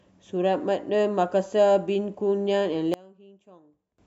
Ngan and Lien Hing Chow